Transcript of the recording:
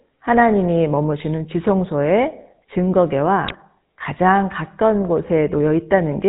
하나님이 머무시는 지성소의 증거계와 가장 가까운 곳에 놓여 있다는